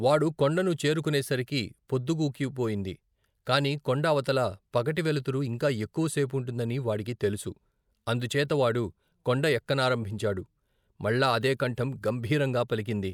వాడు కొండను చేరుకునేసరికి పొద్దుగూకి పొయింది. కాని కొండ అవతల పగటి వెలుతురు ఇంకా ఎక్కువ సేపుంటుందని వాడికి తెలుసు. అందుచేత వాడు కొండ ఎక్కనారంభించాడు. మళ్ళా అదె కంఠం గంభీరంగా పలికింది